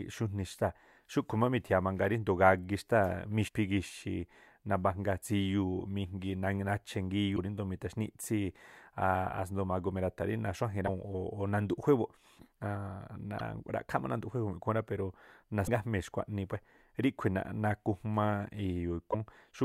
xújnii xtáa̱. Xúꞌkhu̱ má mi̱tha̱ya̱a ríjndo̱o gagi xtáa̱, mixphi igi̱xi̱, naꞌba̱jngaa̱ tsiyuu̱ꞌ mingii nacha̱ ingiyuu̱ ríndo̱o mitha̱xníꞌtsíi̱ asndo̱o ma̱goo̱ mira̱tha̱ rí naxuájen rawuu̱nꞌ o̱ nanduꞌjué buꞌ ra̱khááꞌ má nanduꞌjué jumu̱ꞌ ikhúún rá pero nasngájmee̱ xkhua̱ꞌnii puée̱. Ríꞌkhui̱ nakujma e̱yoo̱ ikhúún,